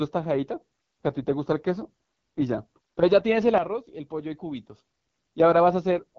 dos tajaditas, que a ti te gusta el queso, y ya. Entonces ya tienes el arroz, el pollo y cubitos. Y ahora vas a hacer